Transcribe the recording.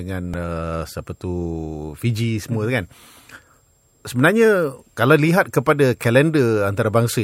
dengan uh, siapa tu Fiji semua tu mhm. kan. Sebenarnya kalau lihat kepada kalender antarabangsa